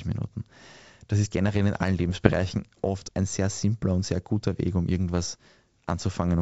Minuten. Das ist generell in allen Lebensbereichen oft ein sehr simpler und sehr guter Weg, um irgendwas anzufangen